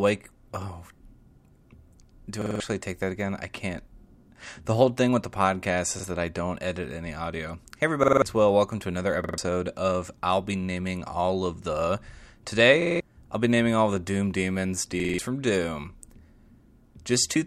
Wake. Oh, do I actually take that again? I can't. The whole thing with the podcast is that I don't edit any audio. Hey, everybody, it's Will. Welcome to another episode of I'll be naming all of the. Today, I'll be naming all the Doom Demons, Demons from Doom. Just two